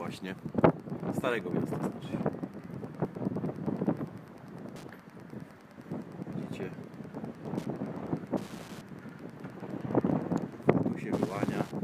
właśnie. Starego miasta znaczy. Widzicie? Tu się wyłania